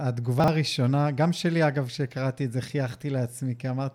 התגובה הראשונה, גם שלי אגב, כשקראתי את זה, חייכתי לעצמי, כי אמרתי,